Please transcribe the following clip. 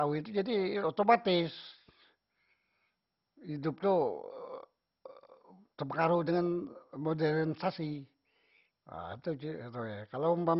sawet tu jade otomates idop tu e tepengaroh dengan moderen sasi nah tu ciri tu e, kalu